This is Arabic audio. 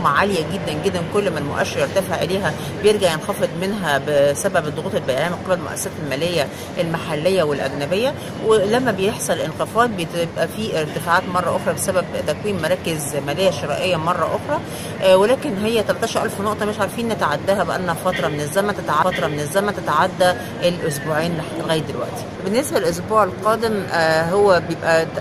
عاليه جدا جدا كل ما المؤشر يرتفع اليها بيرجع ينخفض منها بسبب الضغوط البيعيه من قبل المؤسسات الماليه المحليه والاجنبيه ولما بيحصل انخفاض بتبقى في في ارتفاعات مره اخرى بسبب تكوين مراكز ماليه شرائيه مره اخرى آه، ولكن هي 13000 نقطه مش عارفين نتعداها بقى لنا فتره من الزمن تتعدى الاسبوعين لغايه دلوقتي بالنسبه للاسبوع القادم آه، هو بيبقى